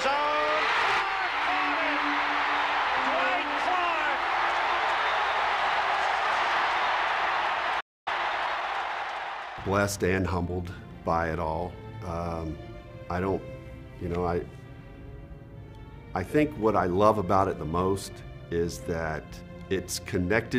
zone. Blessed and humbled by it all. Um, I don't, you know, I, I think what I love about it the most is that it's connected